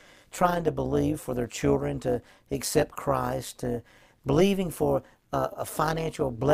trying to believe for their children to accept Christ, to believing for a, a financial